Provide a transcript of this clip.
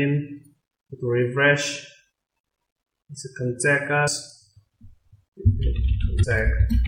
refresh. It's contact us. Contact